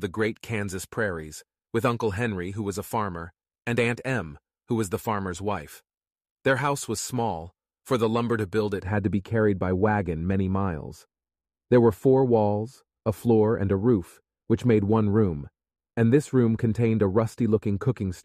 the great Kansas prairies, with Uncle Henry, who was a farmer, and Aunt Em, who was the farmer's wife. Their house was small, for the lumber to build it had to be carried by wagon many miles. There were four walls, a floor, and a roof, which made one room, and this room contained a rusty looking cooking